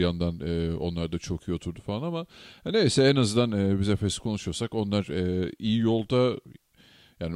yandan e, onlar da çok iyi oturdu falan ama e, neyse en azından e, biz Efes'i konuşuyorsak onlar e, iyi yolda yani